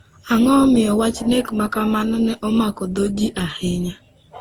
Ang'o momiyo wach nek ma kamano ne omako dho ji ahinya?